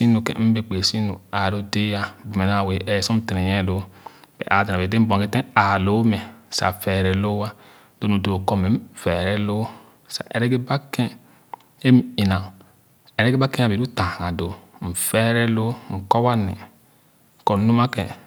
nu ken m bee gbee sunu àà lo dɛɛ ayi bu mɛ maa bee dee m buɛten ãã loo mɛ sa fɛɛrɛ wo ay lo nu doo kɔ m fɛɛrɛ loo sa ɛrɛ ba ken e m ina ɛrɛ ba ken a bee loo tanga doo m fɛɛrɛ loo m kɔ wa ne kɔ nu ma ken